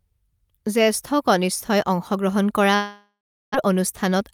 জেষ্ঠ কনিষ্ঠই অংশগ্ৰহণ কৰা অনুষ্ঠানত